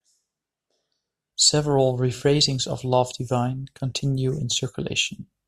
Several rephrasings of "Love Divine" continue in circulation.